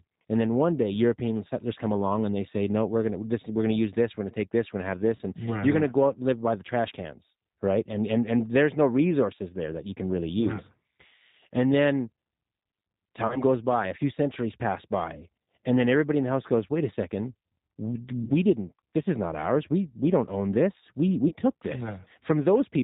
And then one day, European settlers come along and they say, "No, we're gonna this, we're gonna use this, we're gonna take this, we're gonna have this, and right. you're gonna go out and live by the trash cans, right?" And and and there's no resources there that you can really use. Right. And then time goes by, a few centuries pass by, and then everybody in the house goes, "Wait a second, we didn't. This is not ours. We we don't own this. We we took this right. from those people